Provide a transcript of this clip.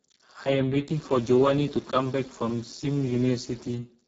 I am waiting for Jovanni to come back from Sim University